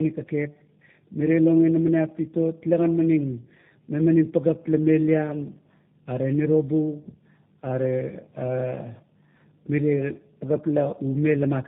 kekep, mirie pageap la meliam, are nirobu are a mirie pageap a umela